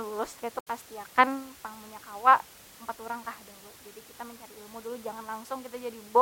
lulus kaytu. Pasti akan pang, munnya kawa umpat urang kah dahulu. Jadi kita mencari ilmu dulu jangan langsung kita jadi